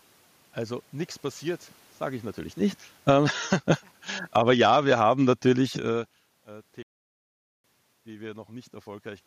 Also nichts passiert, sage ich natürlich nicht. Ähm, aber ja, wir haben natürlich äh, äh, Themen, die wir noch nicht erfolgreich